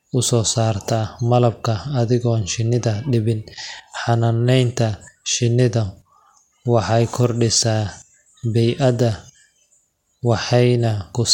u soo saartaa malabka adigoon shinnida dhibin. Xanaanaynta shinnidu waxay kordhisaa bey’adda, waxayna ku